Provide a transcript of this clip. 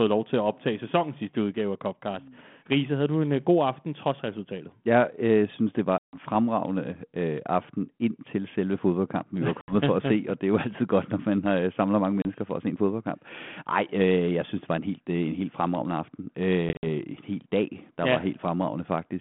fået lov til at optage sæsonens sidste udgave af Copcast. Riese, havde du en øh, god aften trods resultatet? Jeg øh, synes, det var fremragende øh, aften indtil selve fodboldkampen, vi var kommet for at se, og det er jo altid godt, når man øh, samler mange mennesker for at se en fodboldkamp. Ej, øh, jeg synes, det var en helt, øh, en helt fremragende aften. Øh, en hel dag, der ja. var helt fremragende faktisk.